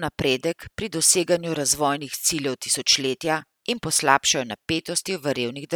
napredek pri doseganju razvojnih ciljev tisočletja in poslabšajo napetosti v revnih